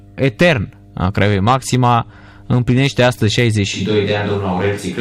etern a Craiovei Maxima, împlinește astăzi 62 de ani domnul Aurel